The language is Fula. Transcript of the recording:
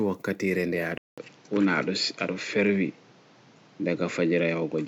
wakkatire nɗe aɗo wona aɗo ferwi ɗaga fajira yahugo